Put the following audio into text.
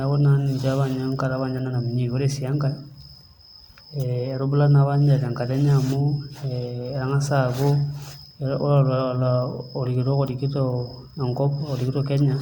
neaku ninche naapa enkata natangamunyeki pre si enkae etubula si enkae tenkata enye amu engasa aakubore orkitok orikito enkop orikito kenya